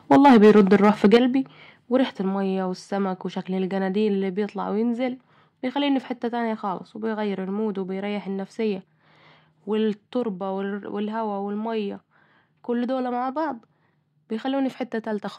والله بيرد الروح في قلبي وريحه الميه والسمك وشكل القنديل اللي بيطلع وينزل بيخليني في حته ثانيه خالص وبيغير المود وبيريح النفسية ، و التربه و الهواء و الميه كل دول مع بعض بيخلوني في حته تالته